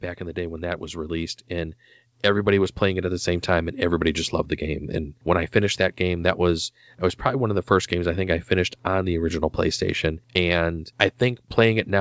back in the day when that was released, and everybody was playing it at the same time and everybody just loved the game. And when I finished that game, that was it was probably one of the first games I think I finished on the original PlayStation. And I think playing it now